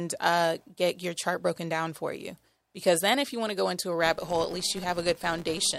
uh, get your chart broken down for you. Because then, if you want to go into a rabbit hole, at least you have a good foundation